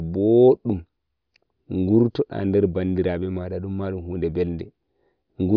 boddum ngurtoda nder bandirabe ma dum ma dum mahunde belde